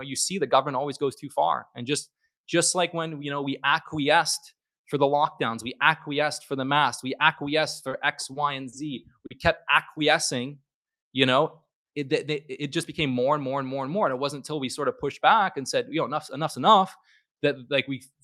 you see the government always goes too far, and just just like when you know we acquiesced for the lockdowns. We acquiesced for the masks. We acquiesced for X, Y, and Z. We kept acquiescing, you know, it, it just became more and more and more and more. And it wasn't until we sort of pushed back and said, you know, enough's, enough's enough, that like we